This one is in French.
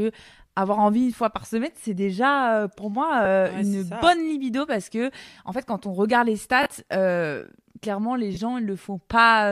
avoir envie une fois par semaine, c'est déjà euh, pour moi euh, une bonne libido parce que, en fait, quand on regarde les stats, euh, clairement, les gens, ils le font pas